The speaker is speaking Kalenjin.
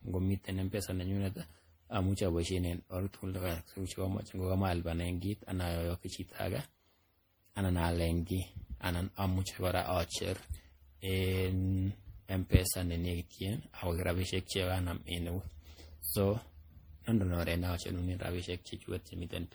Ngomiten M-Pesa nenyunet amuche aboishen en or agetugul che komoche ngo komoe alipanen kit anan oyoki chito age anan aalen kiy, anan amuche kora ocher en M-Pesa ne negityin akoik rabishek che kanam en eut. So nondon oret ne acherunen rabishek che chuget chemiten